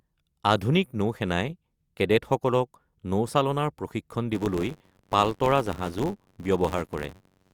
আধুনিক নৌসেনাই কেডেটসকলক নৌচালনাৰ প্ৰশিক্ষণ দিবলৈ পাল তৰা জাহাজো ব্যৱহাৰ কৰে।